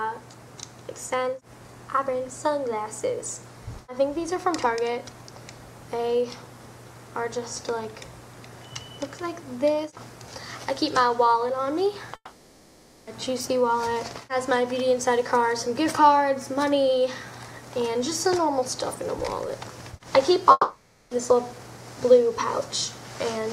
like scents. I bring sunglasses. I think these are from Target. They are just like, looks like this. I keep my wallet on me. juicy wallet. It has my Beauty Insider Card, some gift cards, money, and just some normal stuff in a wallet. I keep all this little blue pouch and